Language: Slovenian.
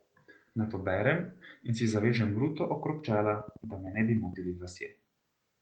Nato berem in si zavežem ruto okrog čela, da me ne bi motili lasje.